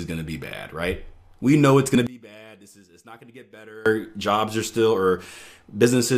going to be bad, right? We know it's going to be bad. This is it's not going to get better. Jobs are still or businesses